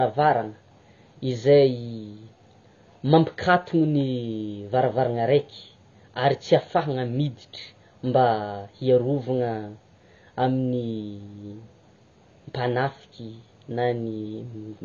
hidim-baravarana izay mampikatona ny varavarana araiky; ary tsy afahana miditra mba hiarovana amin'ny mpanafiky na ny